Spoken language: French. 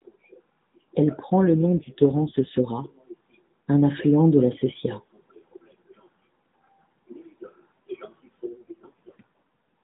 Elle prend le nom du torrent Sessera, un affluent de la Sesia.